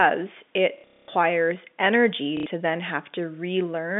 because it requires energy to then have to relearn